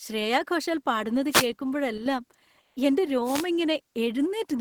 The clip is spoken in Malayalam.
ശ്രേയാ ഘോഷാൽ പാടുന്നത് കേൾക്കുമ്പോഴെല്ലാം എൻ്റെ രോമം ഇങ്ങനെ എഴുന്നേറ്റ്